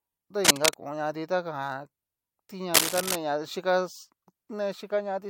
nra ni akonñati ta jan ti ñati ta ne ñati xhikas, ne chikañati